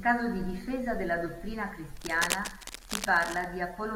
caso di difesa della dottrina cristiana, si parla di